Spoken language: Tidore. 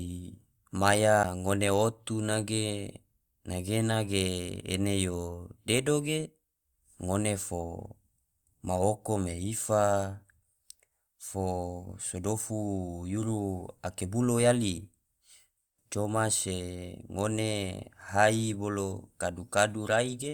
maya ngone otu nage nagena ge ene yo dedo ge, ngone fo ma oko me ifa, fo so dofu yuru ake bulo yali, coma se ngone hai bolo kadu kadu rai ge